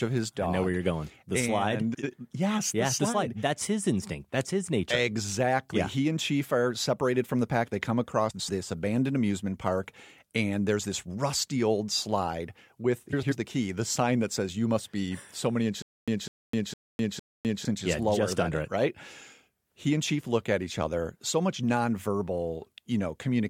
of his dog. I know where you're going. The and slide. Yes, yes, the slide. the slide. That's his instinct. That's his nature. Exactly. Yeah. He and Chief are separated from the pack. They come across this abandoned amusement park, and there's this rusty old slide with here's the key: the sign that says you must be so many inches inches yeah, lower, just under it, right? It. He and Chief look at each other. So much nonverbal, you know, communication